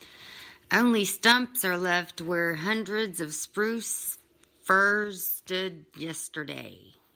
Only stumps are left where hundreds of spruce firs stood yesterday.